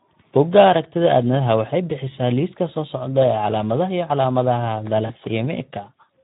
Bugaa aragtida aDdanaha waxay bixisaa liiska soo socda ee calaamadaha iyo calaamadaha thalassaemiaka.